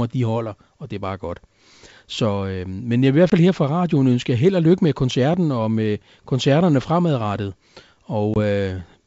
de holder, og det er bare godt. Så, øh, men jeg i hvert fald her fra radioen ønsker held og lykke med koncerten og med koncerterne fremadrettet. Og øh,